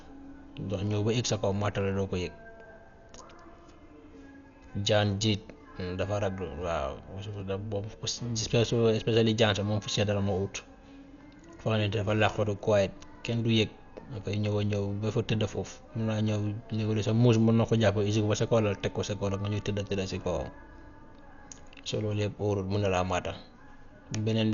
mu dox ñëw ba éeg sa kaw màt la doo ko yëg. Jaan, jiit dafa rablu waaw, specially jaan moom fu sedd la ma ut fa lay daf fa laqatu waaye kenn du yëg, da koy ñëw a ñëw ba fa tëdd foofu, mun naa ñëw, ñëw sa muus mun na ko jàpp egg si ba sa kaw lal teg ko sa kaw lal nga ñëw tëdda tëdda si kawam. So loolu lépp wóorul mun na laa màtta. beneen